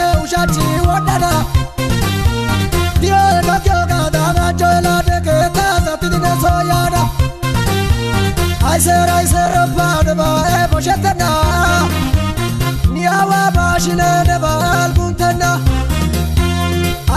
ushachi wadada Diol kakyo kada ganchola deke tasa tidine soyada Aiser aiser padba evo shetana Niawa bashine neva alguntana